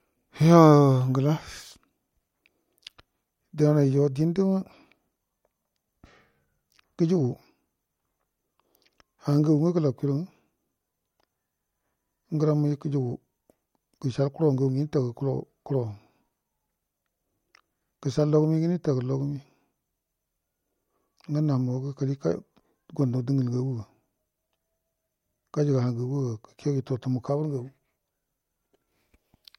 Yoh ngəla dənaiyo dində ma gəjəgu hangagu ngə gəlakuirə ngə gəsal koro ngagu kuro gəsal logume ngen gətagə logəme ngə namuhuwa gakali gondo dəngəl ngaguga gajəga hangaguga gəkegə kairu tumu kabər ngagu